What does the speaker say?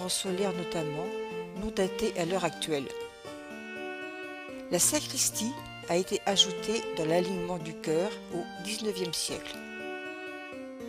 solaires notamment, non datés à l'heure actuelle. La sacristie a été ajoutée dans l'alignement du chœur au XIXe siècle.